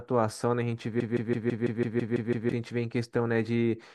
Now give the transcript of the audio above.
atuação, né? A gente vê a gente vê em questão, né, de,